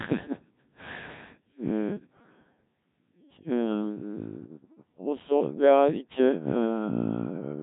j Og så det er ikke